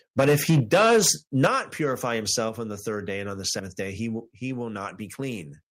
But if he does not purify himself on the third day and on the seventh day, he will, he will not be clean.